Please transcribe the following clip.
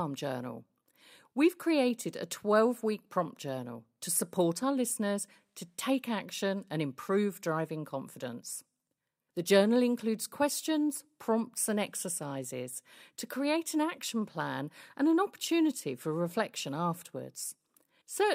Calm journal. We've created a 12 week prompt journal to support our listeners to take action and improve driving confidence. The journal includes questions, prompts, and exercises to create an action plan and an opportunity for reflection afterwards. Search